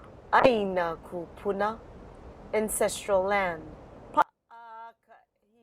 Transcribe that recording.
Aina Kupuna ancestral land. Pa'akahi